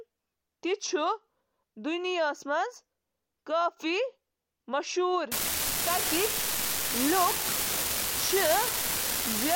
خاص طورس پیٹھ سبزی تہٕ اکثر واریاہ مسالہٕ